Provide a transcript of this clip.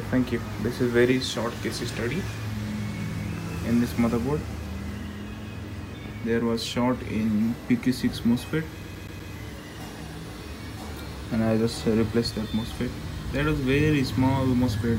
thank you this is very short case study in this motherboard there was short in PQ6 MOSFET and I just replaced that MOSFET that was very small MOSFET